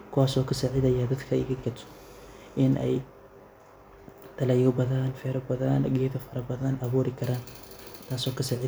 kuwas oo kasaciyah dadka iga ib gato dalagyo farabadhan gedo fara badhan tasi oo kasacideyso